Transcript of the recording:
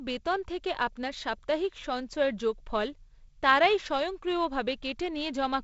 বেতন থেকে আপনার সাপ্তাহিক সঞ্চয়ের যোগফল তারাই স্বয়ংক্রিয়ভাবে কেটে নিয়ে জমা